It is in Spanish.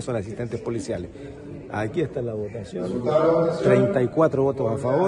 son asistentes policiales. Aquí está la votación. 34 votos a favor.